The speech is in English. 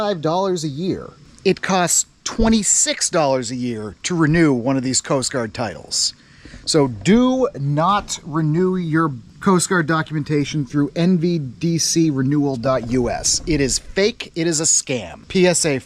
$75 a year. It costs $26 a year to renew one of these Coast Guard titles. So do not renew your Coast Guard documentation through nvdcrenewal.us. It is fake. It is a scam. PSA